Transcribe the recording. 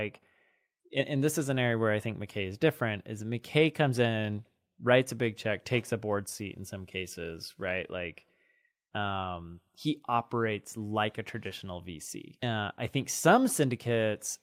like, and, and this is an area where I think McKay is different. Is McKay comes in, writes a big check, takes a board seat in some cases, right? Like um, he operates like a traditional VC. Uh, I think some syndicates,